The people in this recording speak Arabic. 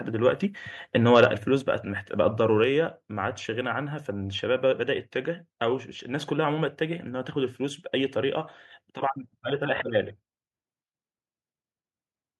ده دلوقتي ان هو لا الفلوس بقت محت... بقت ضروريه ما عادش غنى عنها فالشباب بدا يتجه او ش- الناس كلها عموما اتجه انها تاخد الفلوس باي طريقه طبعا عارف الاقي حلالي